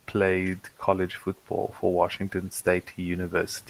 played college football for Washington State University.